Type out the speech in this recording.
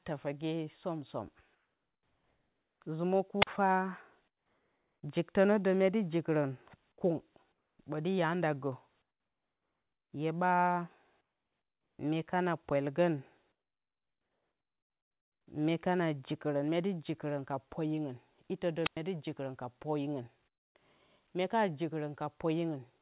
tyefǝgye somsom zǝmǝ kufa jiktǝ nǝ dǝ myedɨ jikrǝn kun ɓotɨ ya nda gǝ hyeɓa mekana pwelgǝn mye kana jikrǝn myadɨ jikrǝn ka pweyingɨn itǝ dǝ myeɨ jikrǝn ka pweyingɨn myeka jikrǝn ka pweyingɨn